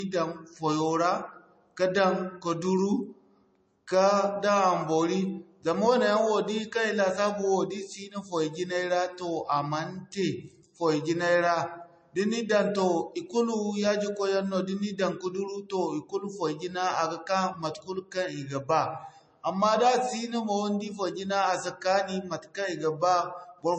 daŋ foyo ra ka daŋ ka duru ka daŋ a ma boori, zama wane yaŋ woo day kaŋ i laasabu wo da i sino foy jinay ra toh a man te. Foy jinay ra da ni'ni daŋ toh ikulu yaadin koy yaŋ no da ni'ni daŋ ka duru toh ikulu foy jina a ga ka matekul kaŋ i ga ba. Amma da a sino mo, ni di foy jina a si kaani matekaŋ i ga baa